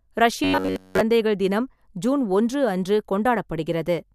ரஷ்யாவில், குழந்தைகள் தினம் ஜூன் ஒன்று அன்று கொண்டாடப்படுகிறது.